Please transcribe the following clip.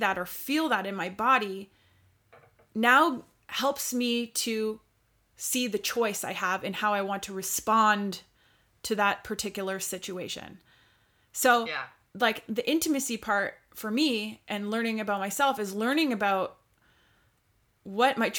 that or feel that in my body now helps me to see the choice I have and how I want to respond to that particular situation. So, yeah. like the intimacy part for me and learning about myself is learning about what my